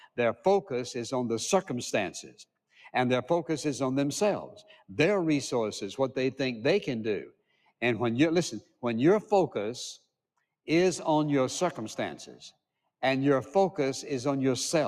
their focus is on the circumstances and their focus is on themselves, their resources, what they think they can do. And when you listen, when your focus is on your circumstances and your focus is on yourself,